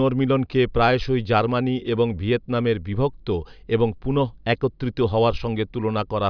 পুনর্মিলনকে প্রায়শই জার্মানি এবং ভিয়েতনামের বিভক্ত এবং পুনঃএকত্রিত হওয়ার সঙ্গে তুলনা করা